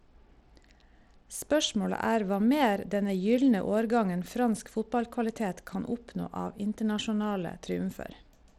Spørsmålet er hva mer denne gylne årgangen fransk fotballkvalitet kan oppnå av internasjonale triumfer.